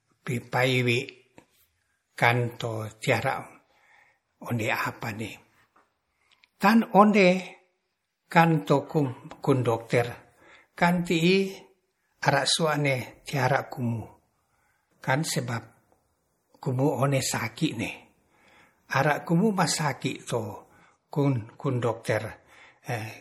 pipaiwi kan to ciara ondei apane tan ondei kan to kum kun dokter kan ti'i ara sua'ne tiara ku kan sebab kumu one saki ne ara kumu ma saki to kun-kundokter